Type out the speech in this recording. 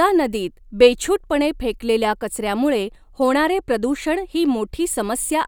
नदीत बेछूटपणे फेकलेल्या कचऱ्यामुळे होणारे प्रदूषण ही मोठी समस्या